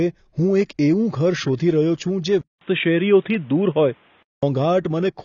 "હું એક એવું ઘર શોધી રહ્યો છું જે વ્યસ્ત શેરીઓથી દૂર હોય ઘોંઘાટ મને